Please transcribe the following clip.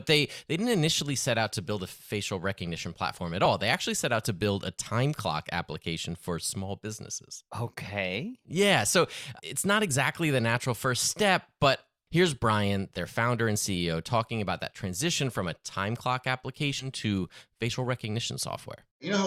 they they didn't initially set out to build a facial recognition platform at all they actually set out to build a time clock application for small businesses okay yeah so it's not exactly the natural first step but Here's Brian, their founder and CEO, talking about that transition from a time clock application to facial recognition software. You know how